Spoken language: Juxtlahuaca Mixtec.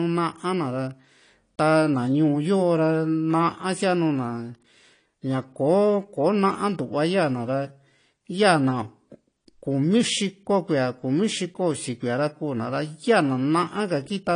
na na´a na ra ta na ñuu yo ra na´a sianu na ñako kò´o nantua yaa na ra yaa na kumi xiko kuíaa kumi xiko usi kuíaa ra kuuna ra ya´na naa ka kita